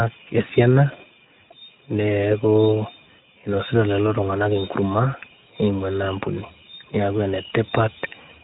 esiana neaku inosita kulo tunganak enkurma eimu inaampuni neaku enetipat